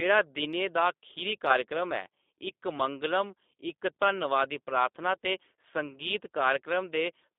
जेह्‌‌ड़ा दिनै दा खीरी कार्यक्रम ऐ, इक मंगलम, इक धन्नबादी प्रार्थना ते संगीत कार्यक्रम दे